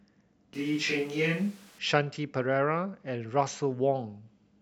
Lee Cheng Yan Shanti Pereira and Russel Wong